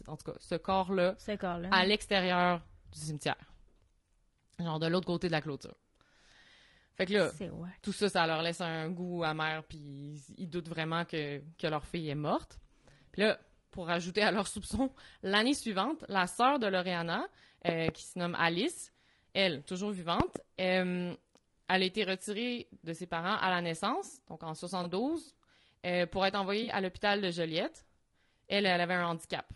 en tout cas, ce corps-là, ce corps -là. à l'extérieur du cimetière. Genre de l'autre côté de la clôture. Fait que là, tout ça, ça leur laisse un goût amer, puis ils doutent vraiment que, leur fille est morte. Puis là, pour ajouter à leurs soupçons, l'année suivante, la sœur de Loreana, euh, qui se nomme Alice, elle, toujours vivante, euh, elle a été retirée de ses parents à la naissance, donc en 72, euh, pour être envoyée à l'hôpital de Joliette. Elle, elle avait un handicap.